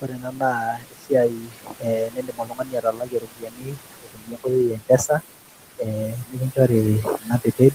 ore ena naa esiai eh nindim oltung'ani atalakie iropiyiani aitumia enkoitoi e mpesa eh, nikinchori inamba e paybill